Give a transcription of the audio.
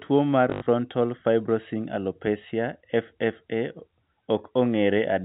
tuo mar frontal fibrosing alopecia (FFA) ok ong'ere